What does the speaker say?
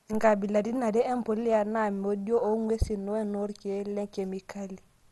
Nkabilaritin are empuliyaa naa modioo oong'wesin wenoorkiek le kemikali.